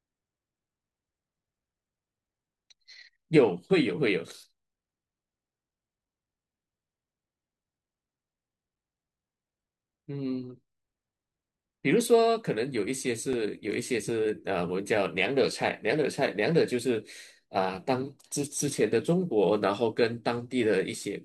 有会有会有，嗯，比如说，可能有一些是有一些是呃，我们叫娘惹菜，娘惹菜，娘惹就是啊、当之之前的中国，然后跟当地的一些，比